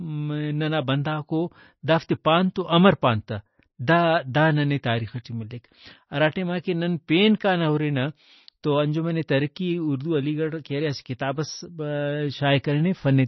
ننا بندغاکو دافتے پان تو امر پان تادا دا ننے تاریخ ٹی ملک۔ ہرا ٹائما کہ نن پین کانہ ہُرنہ تو انجمن ترقی اردو علی گڑھ کہ ارے اسہ کتابس شائع کرینے فنِ